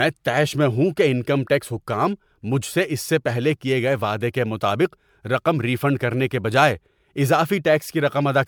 میں طیش میں ہوں کہ انکم ٹیکس حکام مجھ سے اس سے پہلے کیے گئے وعدے کے مطابق رقم ری فنڈ کرنے کے بجائے اضافی ٹیکس کی رقم ادا